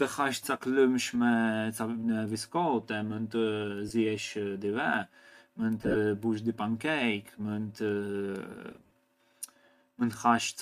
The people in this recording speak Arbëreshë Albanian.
të hash ca klëmshë me viskote, mënd zjesh dy ve, mënd bush di pancake, mënd hash